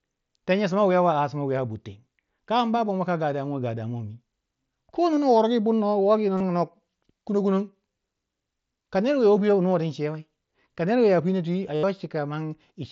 tenye sma wiya wa a sma wiya wa bur teng kau mba bogonmou ga damuwa ga damuwa mi kona no wor gi buri no ninga nuwa kuno kunong ka ner wiya wo pwi wei nuwo tun cegui, ner wiya ya pwi ne a ywa cika yi